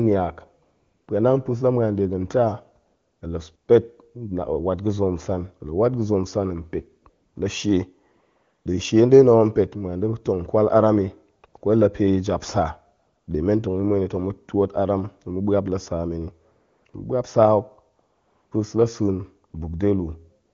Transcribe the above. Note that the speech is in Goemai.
niak, pa̱anang pa̱es la ma̱an de ga̱n ta, hen la pet s, wat ga̱zoom nsan, hen la wat ga̱zoom nsan hen pet la shie, nɗin shie nɗe na̱ ho hen pet ma̱an da̱ tong kwal aram i, akwai la pe jap sa ɗemen tong ma̱ ma̱en i tong ma̱ twoot aram tong ɓa̱ap la sa men i, ma̱ sa hok, pa̱es la sa̱a̱n ma̱ buk de luu,